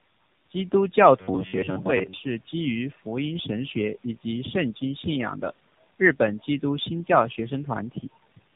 基督教徒学生会是基于福音神学以及圣经信仰的日本基督新教学生团体。